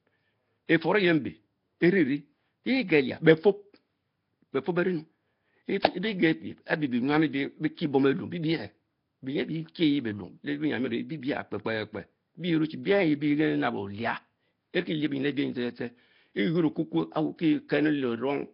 efum ene mbe evirie ege Lia, befob befob beriennu, abie bie nyam, abive kie beling, Ligh, beni ebize bickieyen belung Lebieyamior oye birbis Kре крeкрe, yes me chi biajie bie-be-nabi-nab olish, wiki lkhe binyin the the the, eyum your le-okukue awch kie kene le oroug